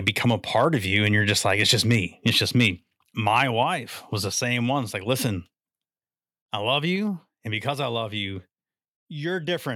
become a part of you and you're just like it's just me it's just me my wife was the same one it's like listen i love you and because i love you you're different